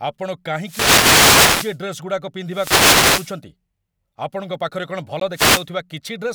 ଆପଣ କାହିଁକି ଆମକୁ ଏ ବାଜେ ଡ୍ରେସ୍‌ଗୁଡ଼ାକ ପିନ୍ଧିବାକୁ ବାଧ୍ୟ କରୁଚନ୍ତି? ଆପଣଙ୍କ ପାଖରେ କ'ଣ ଭଲ ଦେଖାଯାଉଥିବା କିଛି ଡ୍ରେସ୍